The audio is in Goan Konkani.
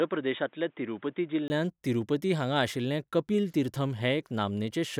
प्रदेशांतल्या तिरुपती जिल्ल्यांत तिरुपती हांगा आशिल्लें कपिल तीर्थम हें एक नामनेचें